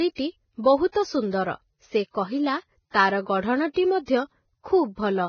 ବହୁତ ସୁନ୍ଦର ସେ କହିଲା, ତାର ଗଢ଼ଣଟି ମଧ୍ୟ ଖୁବ୍ ଭଲ ।